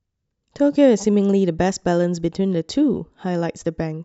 Tokyo is seemingly the best balance between the two highlights the bank